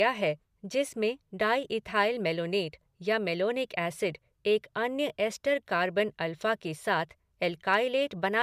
है जिसमें diethyl malonate या मेलोनिक एसिड एक अन्य एस्टर कार्बन अल्फ़ा के साथ एल्काइलेट